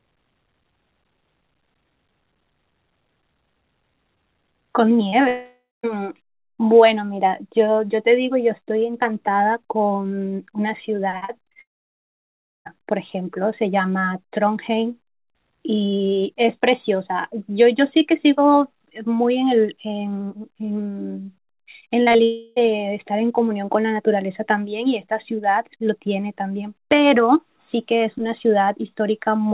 Con nieve. Mm, Bueno, mira, yo, yo te digo, yo estoy encantada con una ciudad por ejemplo, se llama Trondheim. y es preciosa. Yo, yo sí que sigo muy en, el, en, en- en la línea de estar en comunión con la naturaleza también y esta ciudad lo tiene también, pero sí que es una ciudad histórica muy